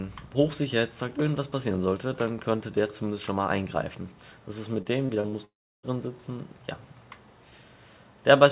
Hochsicherheitstag irgendwas passieren sollte, dann könnte der zumindest schon mal eingreifen. Was ist mit dem? Wie lange musst drin sitzen? Ja, der